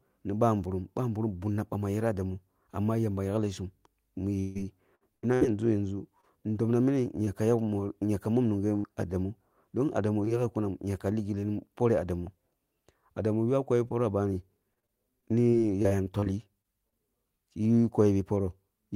ni babirum, babirum bunna ma ya yeri adamu amma yamba yakleh sum mi yeri yi, minam yanʒu yanʒu, ehn dobna mini yakum ah yak umurne yakam ah mom nunge adamu don adamu yaghe kunam ehn yaka li gilli ni mu poreh adamu. Adamu ywa koyi poroh ah bani, ni yayam tolli ki koyi bi poroh,